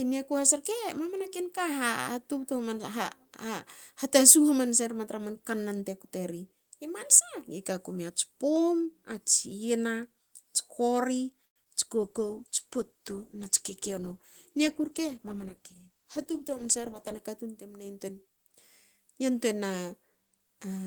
i niaku has rke. mamana ken ka tubtu haman. hatasu hamanse rma tra man kannan te koteri mansa ika ku mia mats pum. ats yena. ats kori. ats kokou. ats potutu nats kekiono. Niaku rek ha tubtu hamansa bera tanta katun temne yantuein yantuei na